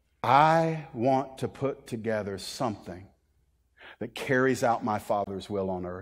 I want to put together something that carries out my Father's will on earth